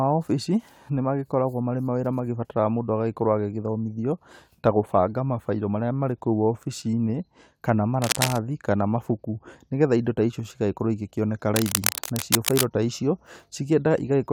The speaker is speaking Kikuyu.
obici nĩ magĩkoragwo marĩ mawĩra mabataraga mũndũ agagĩkorwo agĩthomĩthio ta gũbanga mabairo marĩa marĩ kũu wabici-inĩ kana maratathi kana mabuku, nĩgetha indo ta icio cigagĩkorwo cikĩonekana raithi. Nacio bairo ta icio cikĩendaga igagĩkorwo